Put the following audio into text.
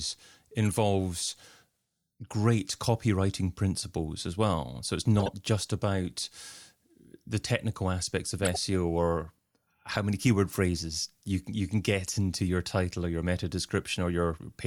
involves great copywriting principles as well. So it's not just about the technical aspects of SEO or how many keyword phrases you you can get into your title or your meta description or your